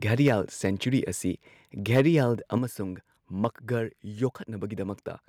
ꯘꯔꯤꯌꯥꯜ ꯁꯦꯡꯆꯨꯔꯤ ꯑꯁꯤ ꯘꯔꯤꯌꯥꯜ ꯑꯃꯁꯨꯡ ꯃꯛꯒꯔ ꯌꯣꯛꯈꯠꯅꯕꯒꯤꯗꯃꯛꯇ